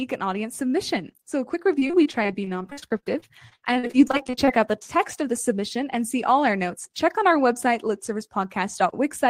an audience submission. So, a quick review we try to be non prescriptive. And if you'd like to check out the text of the submission and see all our notes, check on our website, litservicepodcast.wixsite.com